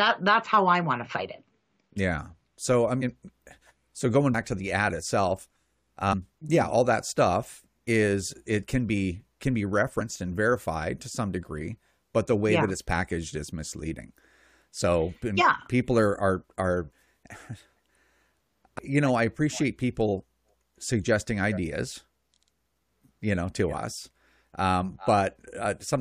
that that's how I want to fight it. Yeah. So I mean so going back to the ad itself, um, yeah, all that stuff is it can be can be referenced and verified to some degree, but the way yeah. that it's packaged is misleading. So yeah. people are are are you know, I appreciate people suggesting ideas, you know, to yeah. us. Um, but uh, something